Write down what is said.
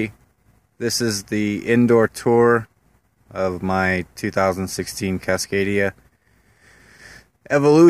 This is the indoor tour of my 2016 Cascadia Evolution